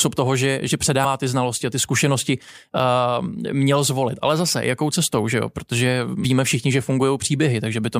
toho, že, že předává ty znalosti a ty zkušenosti, měl zvolit. Ale zase, jakou cestou, že jo? Protože víme všichni, že fungují příběhy, takže by to